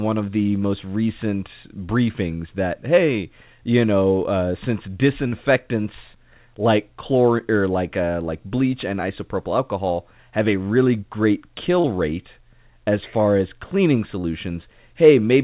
one of the most recent briefings that hey you know uh, since disinfectants like chlor or like uh, like bleach and isopropyl alcohol have a really great kill rate as far as cleaning solutions. Hey, maybe